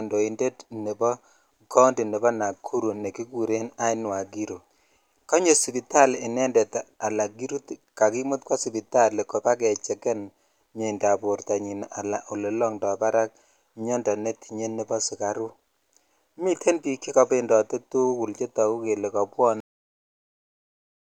kondointet nebo county nebo Nakuru nekikuren Ann waiguru, konyo sipitali inendet alaan korute, kakimut kwo sipitali kobakecheken mnyeindab bortanyin alaan olee longdo barak miondo nebo sukaruk, miten biik chekopendote tukul chetoku kelee kobwone